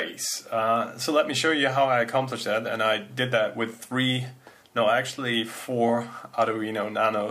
race. Uh, so let me show you how I accomplished that and I did that with three no actually four Arduino Nanos